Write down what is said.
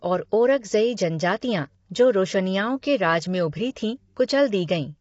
और ओरकज़ई जनजातियाँ, जो रोशनिय्याओं के राज में उभरी थीं, कुचल दी गईं।